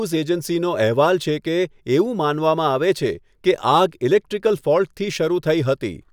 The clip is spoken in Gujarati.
એજન્સીનો અહેવાલ છે કે, એવું માનવામાં આવે છે કે આગ ઇલેક્ટ્રિકલ ફોલ્ટથી શરૂ થઈ હતી.